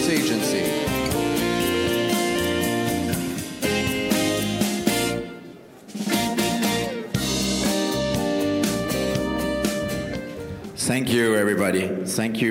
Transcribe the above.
agency. Thank you, everybody. Thank you